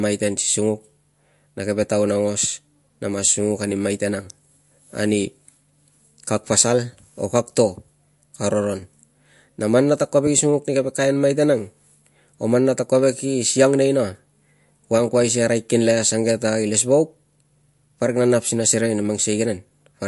maiten si sunguk na keve taun aungos na mas sunguk ani maiten ang ani kag pasal or kag to ka roron. Na man nata kovek i sunguk ni keve kain maiten ang o man nata kovek i siang neina ku angkuai si arai kinle asange ta ilesvauk parik na angkuai si serei mang sikei a igenen, parik